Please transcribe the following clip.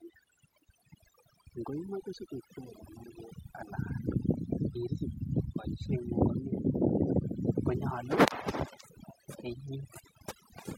Kenya ngoimoche sikoik choronokuk anan irib boisieng'ung komie konyolu inyit